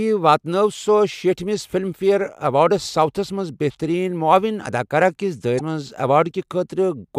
واتنٲو سۅ شیٹھ مِس فلم فیئر ایوارڈز ساؤتھس منٛز بہترین معاون اداکارہ کِس دٲیرس منٛز ایوارڈ کہِ خٲطرٕ